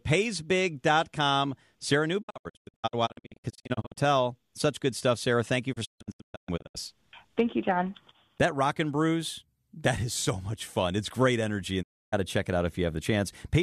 paysbig.com. Sarah Neubauer's with Potawatomi Casino Hotel. Such good stuff, Sarah. Thank you for spending some time with us. Thank you, John. That Rockin' Brews, that is so much fun. It's great energy in to check it out if you have the chance.